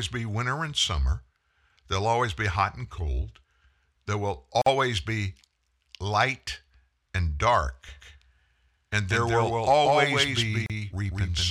be winter and summer. There'll always be hot and cold. There will always be light and dark and there will always be reap and